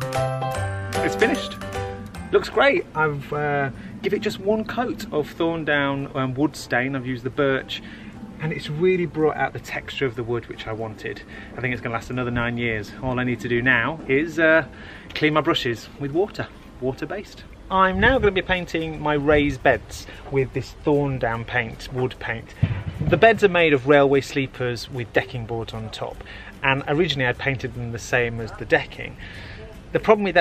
finished. Looks great. I've uh, give it just one coat of Thorndown um, wood stain. I've used the birch and it's really brought out the texture of the wood which I wanted. I think it's gonna last another nine years. All I need to do now is uh, clean my brushes with water, water-based. I'm now going to be painting my raised beds with this Thorndown paint, wood paint. The beds are made of railway sleepers with decking boards on top and originally I painted them the same as the decking the problem with that